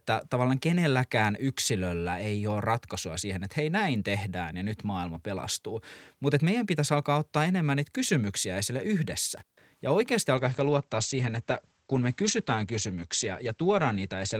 että tavallaan kenelläkään yksilöllä ei ole ratkaisua siihen, että hei näin tehdään ja nyt maailma pelastuu. Mutta meidän pitäisi alkaa ottaa enemmän niitä kysymyksiä esille yhdessä. Ja oikeasti alkaa ehkä luottaa siihen, että kun me kysytään kysymyksiä ja tuodaan niitä esille,